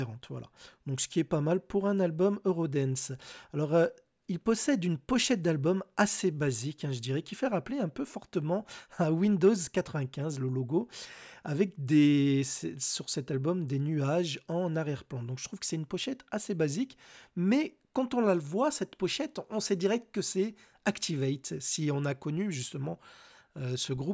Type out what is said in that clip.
Voilà. Donc ce qui est pas mal pour un album Eurodance. Alors euh, il possède une pochette d'album assez basique, hein, je dirais, qui fait rappeler un peu fortement à Windows 95, le logo, avec des, sur cet album des nuages en arrière-plan. Donc je trouve que c'est une pochette assez basique, mais quand on la voit, cette pochette, on sait direct que c'est Activate, si on a connu justement euh, ce groupe